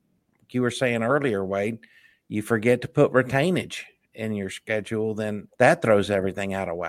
you were saying earlier, Wade, you forget to put retainage in your schedule, then that throws everything out of